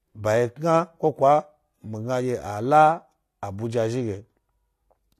Bawye kna koo kwa mi gna ɗye ala abuja zhi ge,